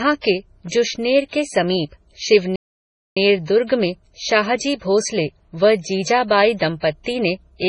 के जुश्नेर के समीप, शिवनेर दुर्ग में, शाहजी भोसले, व जीजाबाई दंपत्ति ने,